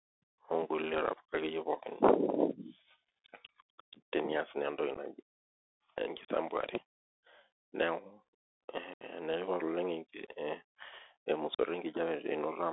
onkulie tokitin akeyie pookin tenenias enkisambuare neeku tenaingor oleng emusto enkijiape